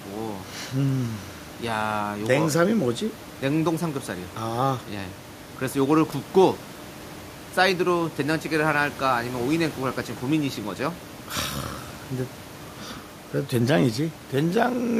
라고. 음. 야, 요거. 냉삼이 뭐지? 냉동 삼겹살이요. 아. 예. 그래서 요거를 굽고 사이드로 된장찌개를 하나 할까 아니면 오이냉국을 할까 지금 고민이신 거죠? 하, 근데 그래도 된장이지. 된장을